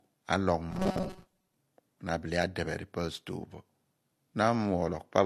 abile alogh muum abile adeepheri